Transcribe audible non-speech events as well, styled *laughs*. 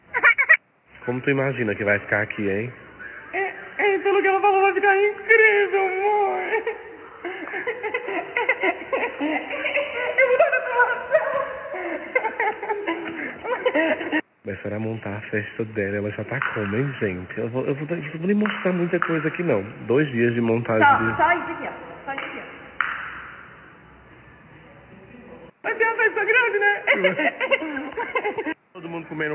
*laughs* Como tu imagina que vai ficar aqui, hein? É, é pelo que ela falou, vai ficar incrível, amor. começaram a montar a festa dela. Ela já tá como, hein, gente? Eu vou, eu vou, eu vou nem mostrar muita coisa aqui, não. Dois dias de montagem. Só, de... só isso aqui, ó. Só isso aqui, ó. Vai ter uma festa grande, né? *laughs* Todo mundo comendo